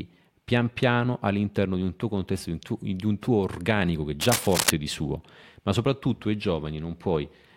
pian piano all'interno di un tuo contesto, di un tuo, di un tuo organico che è già forte di suo, ma soprattutto i giovani non puoi,